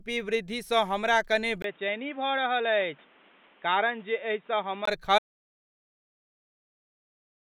वृद्धिसँ हमरा कने बेचैनी भऽ रहल अछि कारण जे एहिसँ हमर खर्च